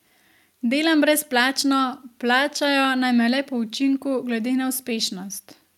Delam brezplačno, plačajo naj me le po učinku, glede na uspešnost.